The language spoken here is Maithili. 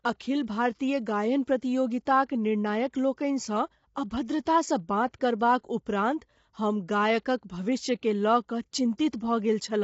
अखिल भारतीय गायन प्रतियोगिताक निर्णायकलोकनिसँ अभद्रतासँ बात करबाक उपरान्त हम गायकक भविष्यकेँ लय कऽ चिन्तित भऽ गेल छलहुँ।